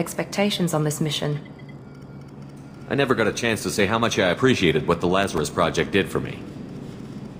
expectations on this mission. I never got a chance to say how much I appreciated what the Lazarus Project did for me.